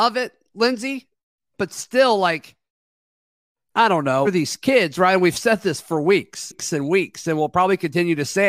of it, Lindsay. But still, like, I don't know. these kids, right? we've said this for weeks weeks and weeks, and we'll probably continue to say